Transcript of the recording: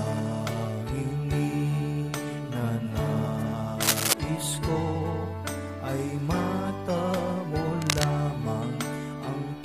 tanging ninanais ko ay mata mo lang